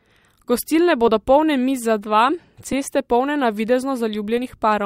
Gostilne bodo polne miz za dva, ceste polne navidezno zaljubljenih parov.